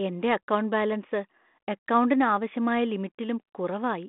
എന്‍റെ account balance അക്കൗണ്ടിന് ആവശ്യമായ ലിമിറ്റിലും കുറവായി.